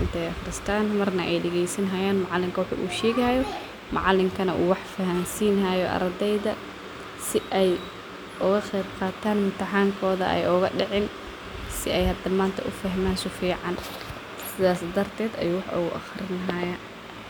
mark ay aqristan marna ay dagesanayan macalinka waxa ushegayo macalinkana wax fahasinayo ardayda sii ay ugaqebqatan imtixankodhi ay ugadicin sii ay manta ufahman sii fican sidhas darteet ay wax uqu aqrinaya .